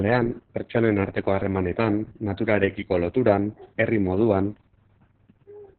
pertsonen arteko harremanetan, naturarekiko loturan, herri moduan...